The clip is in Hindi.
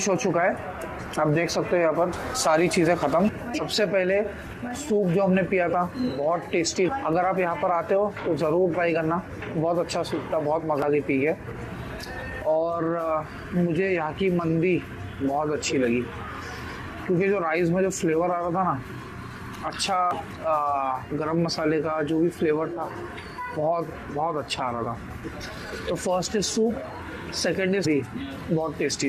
हो चुका है आप देख सकते हो यहाँ पर सारी चीज़ें ख़त्म सबसे पहले सूप जो हमने पिया था बहुत टेस्टी अगर आप यहाँ पर आते हो तो ज़रूर ट्राई करना बहुत अच्छा सूखता था बहुत मज़ा आ गई पी के और मुझे यहाँ की मंदी बहुत अच्छी लगी क्योंकि जो राइस में जो फ्लेवर आ रहा था ना अच्छा गरम मसाले का जो भी फ्लेवर था बहुत बहुत अच्छा आ रहा था तो first is soup second is मंदी बहुत टेस्टी